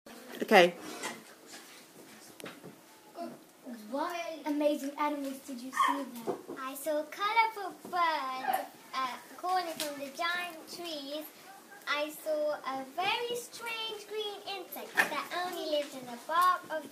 Okay. What amazing animals did you see there? I saw colorful birds uh, calling from the giant trees. I saw a very strange green insect that only lived in the bark of